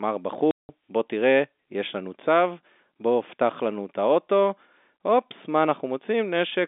מר בחור, בוא תראה, יש לנו צו, בוא פתח לנו את האוטו, אופס, מה אנחנו מוצאים? נשק